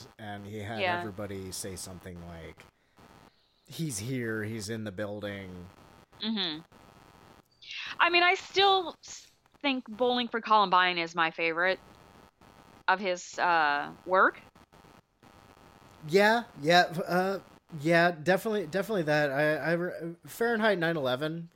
and he had yeah. everybody say something like he's here, he's in the building. Mm-hmm. I mean, I still think Bowling for Columbine is my favorite of his uh, work. Yeah, yeah, uh, yeah, definitely, definitely that. I, I Fahrenheit 9/11